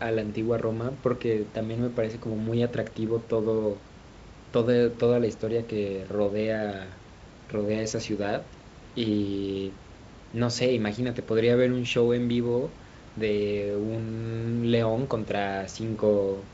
a la antigua Roma porque también me parece como muy atractivo todo toda, toda la historia que rodea, rodea esa ciudad. Y no sé, imagínate, podría haber un show en vivo de un león contra cinco,